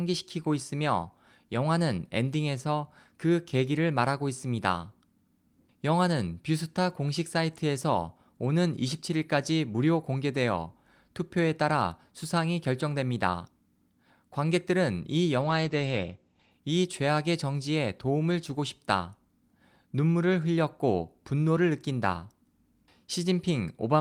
상기시키고 있으며 영화는 엔딩에서 그 계기를 말하고 있습니다. 영화는 뷰스타 공식 사이트에서 오는 27일까지 무료 공개되어 투표에 따라 수상이 결정됩니다. 관객들은 이 영화에 대해 이 죄악의 정지에 도움을 주고 싶다. 눈물을 흘렸고 분노를 느낀다. 시진핑,